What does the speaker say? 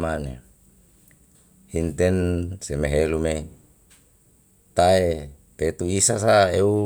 mani inten seme helu me tae petu isa sa eu